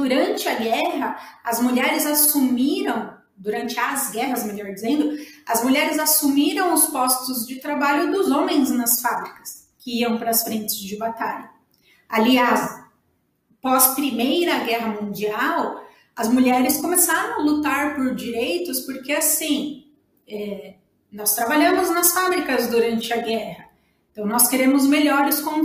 durante a guerra, as mulheres assumiram, durante as guerras, melhor dizendo, as mulheres assumiram os postos de trabalho dos homens nas fábricas que iam para as frentes de batalha. Aliás, pós Primeira Guerra Mundial, as mulheres começaram a lutar por direitos, porque assim, é, nós trabalhamos nas fábricas durante a guerra, então nós queremos melhores